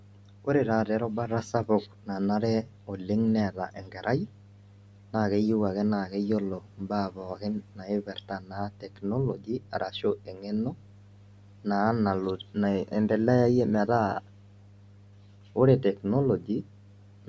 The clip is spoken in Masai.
Ore taata erubata sapuk nanare oleng neeta enkerai na keyieu ake neyiolo mbaa pookin naipirta technology ashu engeno naiendelae metaa ore technology